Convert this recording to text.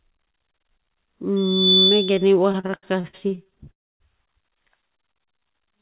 vegen e oah raka sih.